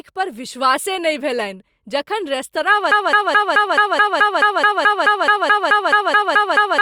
पर विश्वासे नहि भेलनि जखन रेस्तरांवला देलकनि।